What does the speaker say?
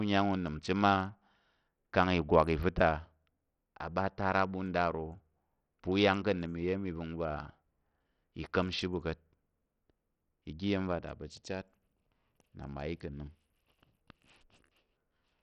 u yang unəm chit ma, kang ìgwak iva̱ ta a ɓa a tar á ɓu nda nro pa̱ u yang ká̱ nəm iya̱m iva̱ngva i ɓa i ka̱m ishi ɓu ka̱t oga iya̱m iva̱ ta nna mmayi ka̱ nəm,